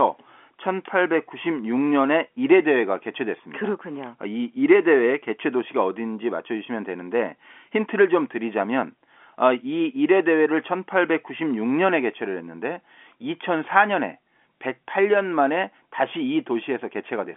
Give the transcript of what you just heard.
1896년에 일회 대회가 개최됐습니다. 그렇군요. 아, 이 일회 대회 개최 도시가 어딘지 맞춰주시면 되는데 힌트를 좀 드리자면 아, 이 일회 대회를 1896년에 개최를 했는데 2004년에 108년 만에 다시 이 도시에서 개최가